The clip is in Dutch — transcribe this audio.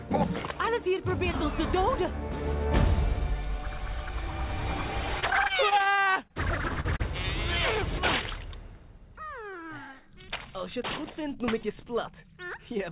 pot. Alles hier probeert ons te doden. Ah. Als je het goed vindt, noem ik je splat. Je hebt